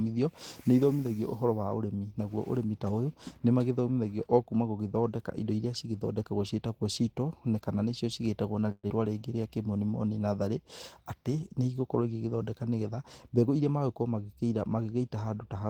nĩ ithomithagio ũhoro wa ũrĩmi, naguo ũrĩmi ta ũyũ, nĩ magĩthomithagio o kuuma gũgĩthondeka indo irĩa cigĩthondekagwo ciĩtagwo ciitũ, na kana nĩ cio cigĩtagwo na rĩtwa rĩngĩ rĩa kĩmonimoni natharĩ, atĩ nĩ igũkorwo igĩgĩthondeka nĩ getha, mbegũ irĩa magũkorwo magĩgĩita handũ ta hau,